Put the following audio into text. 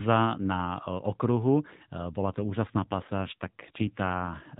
Enza na e, okruhu. E, bola to úžasná pasáž, tak číta